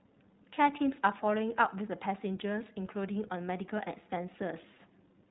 care teams are following up with the passengers including on medical expenses